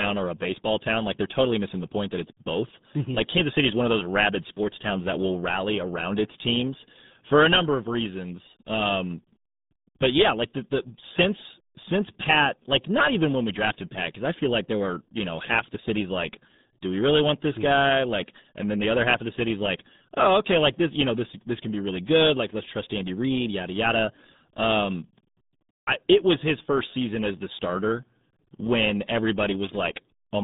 town or a baseball town, like they're totally missing the point that it's both. Mm-hmm. Like Kansas City is one of those rabid sports towns that will rally around its teams for a number of reasons. Um, but yeah, like the, the since since Pat, like not even when we drafted Pat, because I feel like there were, you know, half the city's like, do we really want this guy? Yeah. Like, and then the other half of the city's like, oh, okay, like this, you know, this this can be really good. Like, let's trust Andy Reid, yada yada. Um, I, it was his first season as the starter when everybody was like, oh